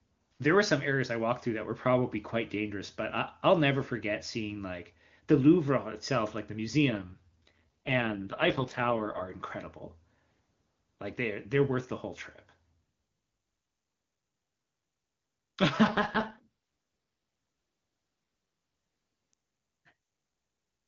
there were some areas I walked through that were probably quite dangerous, but I, I'll never forget seeing like the Louvre itself, like the museum and the Eiffel Tower are incredible. Like they're they're worth the whole trip.